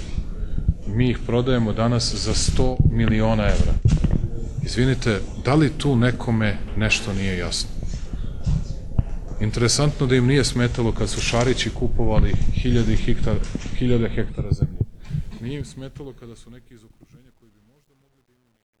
Mi ih prodajemo danas za 100 miliona evra. Izvinite, da li tu nekome nešto nije jasno? Interesantno da im nije smetalo kad su Šarići kupovali hiljade, hektar, hiljade hektara zemlje. Nije im smetalo kada su neki iz okruženja koji bi možda mogli da imaju neki